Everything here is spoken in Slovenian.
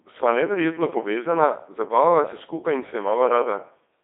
Sva neverjetno povezana, zabavava se skupaj in se imava rada.